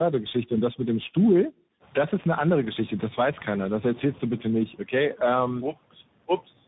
Geschichte. Und das mit dem Stuhl, das ist eine andere Geschichte. Das weiß keiner. Das erzählst du bitte nicht, okay? Ähm, ups, ups.